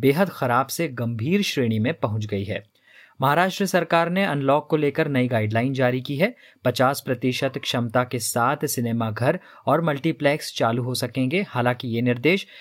बेहद खराब से गंभीर श्रेणी में पहुंच गई है महाराष्ट्र सरकार ने अनलॉक को लेकर नई गाइडलाइन जारी की है 50 प्रतिशत क्षमता के साथ सिनेमाघर और मल्टीप्लेक्स चालू हो सकेंगे हालांकि ये निर्देश